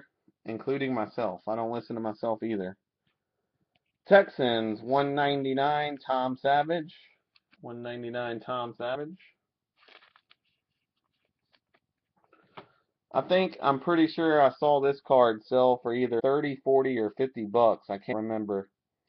including myself. I don't listen to myself either. Texans 199 Tom Savage. 199 Tom Savage. I think I'm pretty sure I saw this card sell for either 30, 40 or 50 bucks. I can't remember.